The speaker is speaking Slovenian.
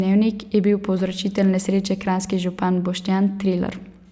Dnevnik, je bil povzročitelj nesreče kranjski župan Boštjan Trilar.